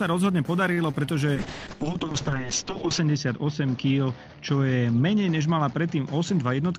sa rozhodne podarilo, pretože pohotovostná je 188 kg, čo je menej než mala predtým 821